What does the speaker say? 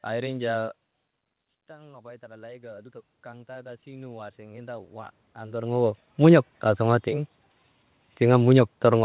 aa irnu jaa taŋ nokoy taka layka lutok kaŋ taa kaa siŋ nun war siŋen anda wa aa ndorŋaka mun̰ok aa zoŋoo tiŋ, tiŋ an mun̰ok torŋo